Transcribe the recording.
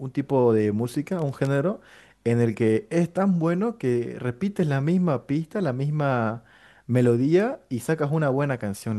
un tipo de música, un género, en el que es tan bueno que repites la misma pista, la misma melodía y sacas una buena canción,